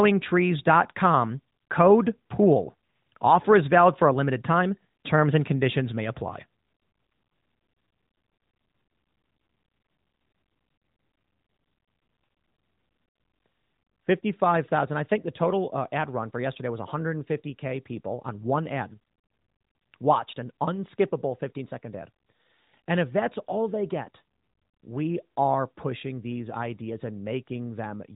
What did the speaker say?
fastgrowingtrees.com, code POOL. Offer is valid for a limited time. Terms and conditions may apply. Fifty-five thousand. I think the total uh, ad run for yesterday was 150k people on one ad watched an unskippable 15-second ad. And if that's all they get, we are pushing these ideas and making them